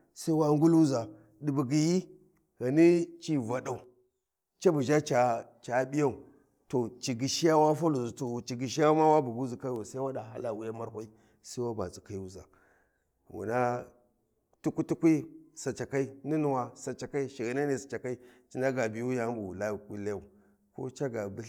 sai wa ngulu za di bugyiyi Ghani ci vadau cabu zha ca cap’I yau to ci ghishiya wa falu to ci ghishiya ma wa buguzi kawa yu sai wa tsikhi yu zhi wa hala wuyi marwai sai wa ba tsikhiyu za wuna tukwi tukwi salakai nunuwa sacaka shiganene cl ndaka ga biyu yani bu layu kwi layau ko caga bulthay